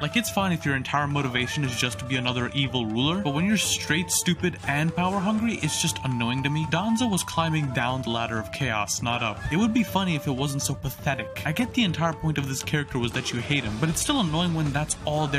Like it's fine if your entire motivation is just to be another evil ruler, but when you're straight, stupid, and power hungry, it's just annoying to me. Danzo was climbing down the ladder of chaos, not up. It would be funny if it wasn't so pathetic. I get the entire point of this character was that you hate him, but it's still annoying when that's all there